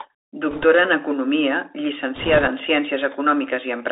Doctora en Economia, Llicenciada en Ciències Econòmiques i